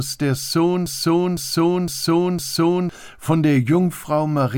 der Sohn von der Jungfrau Maria